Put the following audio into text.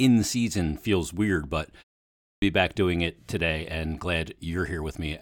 in season feels weird, but be back doing it today and glad you're here with me